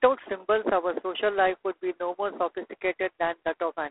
Without symbols, our social life would be no more sophisticated than that of